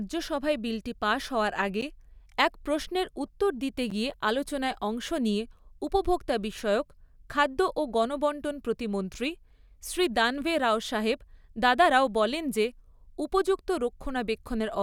রাজ্যসভায় বিলটি পাশ হওয়ার আগে, এক প্রশ্নের উত্তর দিতে গিয়ে আলোচনায় অংশ নিয়ে উপভোক্তা বিষয়ক, খাদ্য ও গণবণ্টন প্রতিমন্ত্রী শ্রী দানভে রাওসাহেব দাদারাও বলেন যে, উপযুক্ত রক্ষনাবেক্ষণের